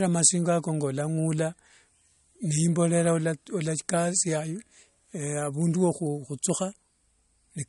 masingo ako ngolangula ni imborera olakasia avundu wokhutsukha